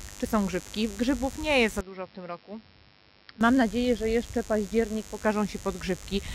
czy są grzybki. Grzybów nie jest za dużo w tym roku, Mam nadzieję, że jeszcze październik pokażą się podgrzybki,